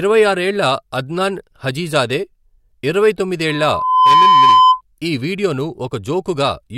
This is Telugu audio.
ఇరవై ఆరు ఏళ్ల అద్నాన్ హాజిజాదే, ఇరవై తొమ్మిది ఏళ్ల ఎమిన్ మిల్లీ, ఈ వీడియోను ఒక జోకుగా